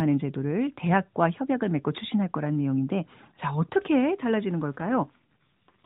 제도를 대학과 협약을 맺고 추진할 거란 내용인데, 자, 어떻게 달라지는 걸까요?